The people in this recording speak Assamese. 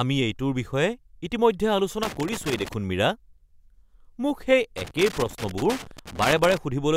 আমি এইটোৰ বিষয়ে ইতিমধ্যে আলোচনা কৰিছোৱেই দেখোন মীৰা! মোক সেই একেই প্ৰশ্নবোৰ বাৰে বাৰে সুধিবলৈ